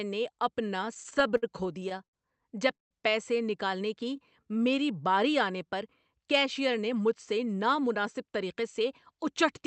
نے اپنا صبر کھو دیا جب پیسے نکالنے کی میری باری آنے پر کیشیئرنے مجھ سے نامناسب طریقے سے اچٹتی